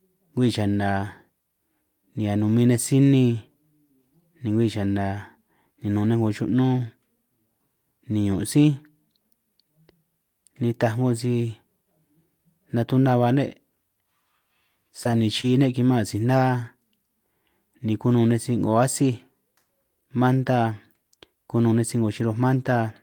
ngwii yana ni anumin nej sinin ni ngwii yana ni nun nej 'ngo xu'nún, ni ñun' sí nitaj 'ngo si natuna ba ne', sani xi ne' kiman asij na ni kunun nej sij 'ngo atsíj manta kunun nej sij, 'ngo xiroj manta